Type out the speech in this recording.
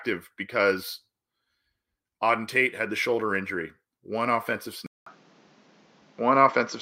active because Auden Tate had the shoulder injury. One offensive snap. One offensive